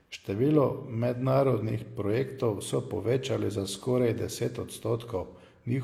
Število mednarodnih projektov so povečali za skoraj deset odstotkov,